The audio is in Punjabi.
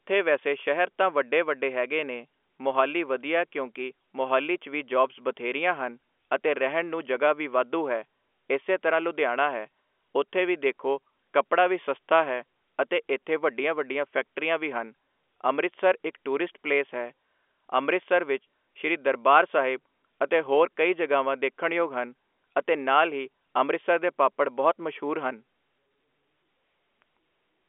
ਇੱਥੇ ਵੈਸੇ ਸ਼ਹਿਰ ਤਾਂ ਵੱਡੇ-ਵੱਡੇ ਹੈਗੇ ਨੇ -ਮੋਹਾਲੀ ਵਧੀਆ ਕਿਉਂਕਿ ਮੋਹਾਲੀ 'ਚ ਵੀ ਜੋਬਜ਼ ਬਥੇਰੀਆਂ ਹਨ ਅਤੇ ਰਹਿਣ ਨੂੰ ਜਗ੍ਹਾ ਵੀ ਵਾਧੂ ਹੈ, ਇਸੇ ਤਰ੍ਹਾਂ ਲੁਧਿਆਣਾ ਹੈ, ਉੱਥੇ ਵੀ ਦੇਖੋ ਕੱਪੜਾ ਵੀ ਸਸਤਾ ਹੈ ਅਤੇ ਇੱਥੇ ਵੱਡੀਆਂ ਵੱਡੀਆਂ ਫੈਕਟਰੀਆਂ ਵੀ ਹਨ। ਅੰਮ੍ਰਿਤਸਰ ਇਕ ਟੂਰਿਸਟ ਪਲੇਸ ਹੈ। ਅੰਮ੍ਰਿਤਸਰ ਵਿਚ ਸ੍ਰੀ ਦਰਬਾਰ ਸਾਹਿਬ ਅਤੇ ਹੋਰ ਕਈ ਜਗ੍ਹਾਵਾਂ ਦੇਖਣਯੋਗ ਹਨ ਅਤੇ ਨਾਲ ਹੀ ਅਮ੍ਰਿਤਸਰ ਦੇ ਪਾਪੜ ਬਹੁਤ ਮਸ਼ਹੂਰ ਹਨ।